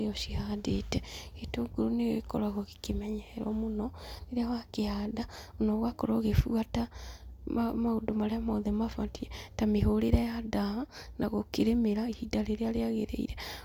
rĩrĩa ũcihandĩte, gĩtũngũrũ nĩgĩkoragwo gĩkĩmenyererwo mũno, rĩrĩa wakĩhanda na ũgagĩbuata maũndũ marĩa mabatiĩ, ta mĩhũrĩre ya ndawa , gũkĩ rĩmĩra ihinda rĩrĩa riagĩrĩire,